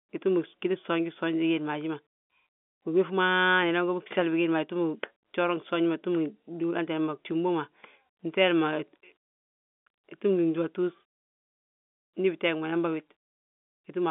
Utúm gwili gsoonj gsoonji giindi ma haji ma. Wi ɓéŧ mo unan góbi gseli bigiindi ma haj, utúmi gjooran gsoonj ma, utúmi wentele ma gjimbo ma, nŧeel ma, utúm gi gdúbatus, ndi biteeg mo unan bà wit, utúm